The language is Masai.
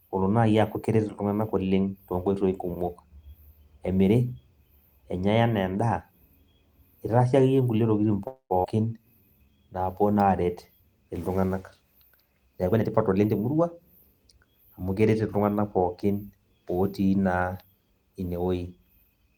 Olo nai aku keret iltung'anak oleng tonkoitoi kumok. Emiri, enyai enaa endaa, itaasi akeyie nkulie tokiting pookin napuo naa aret iltung'anak. Neeku enetipat oleng temurua, amu keret iltung'anak pookin, otii naa inewoi.